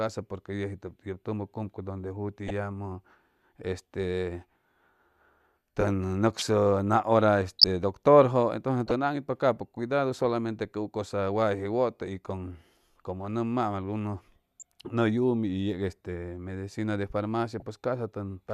ca'sa porque ytʉji yep tumʉ cumcuy donde juti yamʉ este tʉn nʉcsʉ na hora dʉctʉrjʉ entonces tʉn aŋitpa capʉ cuidadu solamente u cosa wayayje wʉtʉ y con como ʉn nʉmam algunos nʉ yumi y yeg este medicina de farmacia pues ca'sa tʉn